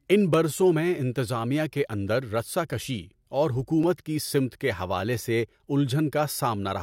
ان برسوں میں انتظامیہ کے اندر رسّہ کشی اور حکومت کی سمت کے حوالے سے الجھن کا سامنا